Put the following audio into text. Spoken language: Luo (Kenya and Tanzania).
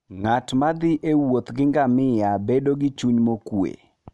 Ng'at ma thi e wuoth gi ngamia bedo gi chuny mokuwe.